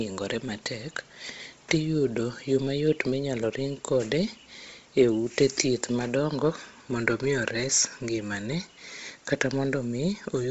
mohingore matek to iyudo yoo mayot minyalo ring kode e ute thieth madongo mondo mi ores ngimane kata mondo mi oyud